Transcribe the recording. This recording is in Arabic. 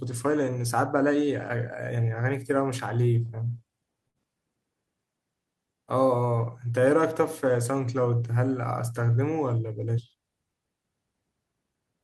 سبوتيفاي لان ساعات بلاقي أ- يعني اغاني كتير أوي مش عليه فاهم اه اه انت ايه رايك طب في ساوند كلاود هل استخدمه ولا بلاش